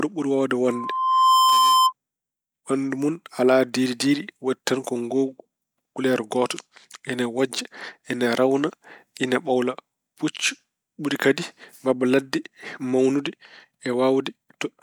ɓuri waawde wonde. Kañum ɓanndu alaa diidi diidi, waɗi tan ko ngoogu, kuleer gooto. Ene wojja, ine rawna, ina ɓawla. Puccu ɓuri kadi mbabba ladde mawnude e waawde